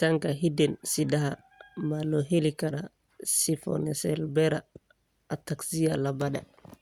hidde-sidaha ma loo heli karaa spinocerebellar ataxia labaad?